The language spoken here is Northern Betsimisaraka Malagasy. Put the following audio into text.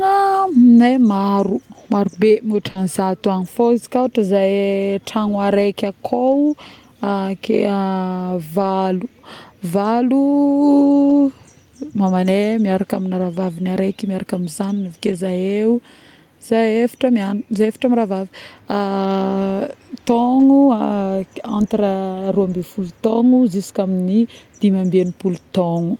aminay maro marobe miotra ny zato agny fô izy ka kô zahay fiagnakaviagna antragno raiky akao˂ noise˃ valo, valo˂hesitation˃ mamagnay miaraka aminy rahavavignay araiky miaraka aminy zagnany, avikeo zahay efatra miaha_ zahay efatra mirahavavy˂hesitation˃ taogno entre roambifolo taogno ziskamign-ny dimy amby enim-polo taogno